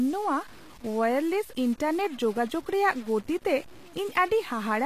ᱤᱧ ᱱᱚᱣᱟ wireless internet ᱡᱳᱜᱟᱡᱳᱜ ᱨᱮᱭᱟᱜ ᱜᱚᱛᱤᱛᱮ ᱤᱧ ᱟᱹᱰᱤ ᱦᱟᱦᱟᱲᱟ